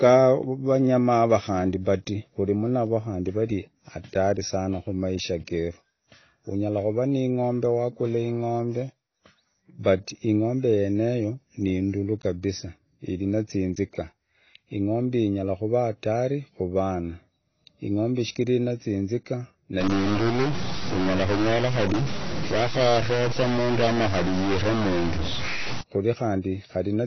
vanyama khandi badi kurinaro wari hatari sana kumaisha keru unyalanura ni ingombe wagula ingombe wagula ingombe but ingombe yeneyo niindula kabisa irii na zinziga ingombe ii inyara huvaa hatari huvanaa ingombe shichira iveena zinziga niindulu unyala nunyora yaharoza mundu khari lire mundu. Kuri handi na